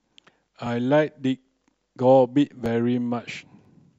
I like Dak Galbi very much